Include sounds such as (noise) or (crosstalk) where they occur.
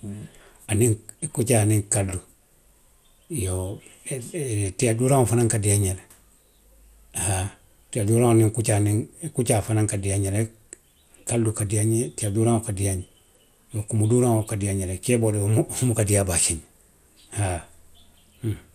aniŋ, kuccaa niŋ kaludu. Iyoo (hesitation) tiya duurawo fanaŋ ka diiyaa nňe le, haa. Tiya duuraŋo niŋ kuccaa niŋ, kuccaa fanaŋ ka diiyaa nňe le, kalidu ka diiyaa nňe, tiya duuraŋo ka diiyaa nňe; kumu duuraŋo ka diiyaa nňe, ceeboo wo de wo buka diiyaa nňe baake. haa, hun.